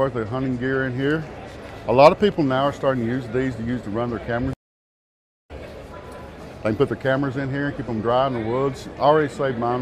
worth of hunting gear in here. A lot of people now are starting to use these to use to run their cameras They can put their cameras in here and keep them dry in the woods. I already saved mine